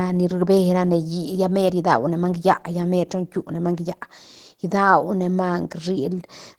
nac ni rbe rane hí lla mer rdiaune mang yä lla mer chon kiune mang yä diaune mang rshi-